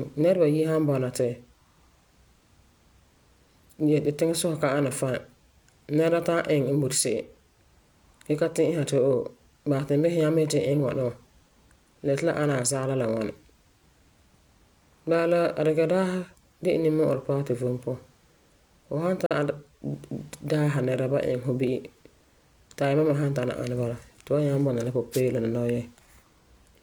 nɛrebayi san bɔna ti yele, ti tiŋasuka ka ana fine, nɛra la ta'am iŋɛ eŋa boti sɛla gee ka ti'isa ti oo mam yeti n iŋɛ ŋwana wa basɛ nyaa la yeti la ana zagela la ŋwani. Bala la adikedaasɛ de la sɛla n de n nimmu'urɛ paa tu vom puan Fu san tana daasa nɛreba ba iŋɛ fu se'em ti ayima me tana ana bala, tu wan nyaŋɛ bɔna la pupeelum la nɔyinɛ.